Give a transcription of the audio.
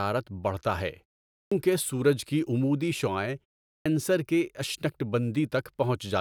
حرارت بڑھتا ہے کیونکہ سورج کی عمودی شعاعیں کینسر کے اشنکٹبندی تک پہنچ